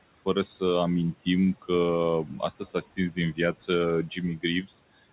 fără să amintim că astăzi s-a stins din viață Jimmy Greaves,